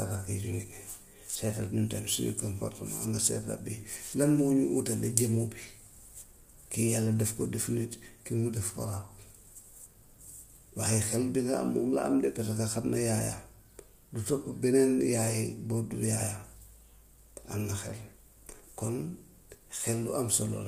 rakk yi ñu ngi fi. Sa rab ñun tam suñu comportement am na si rab yi lan moo ñu utale jëmm bi. Kii yàlla daf ko def nit kii mu def ko rab, waaye xel bi nga am moom la am de parce que xam na yaaya, du topp beneen yaay bu dul yaayam am na xel, kon xel lu am solo